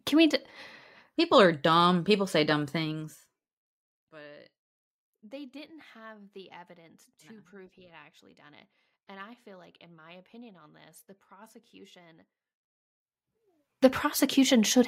can we? D- People are dumb. People say dumb things, but they didn't have the evidence to no. prove he had actually done it. And I feel like, in my opinion on this, the prosecution the prosecution should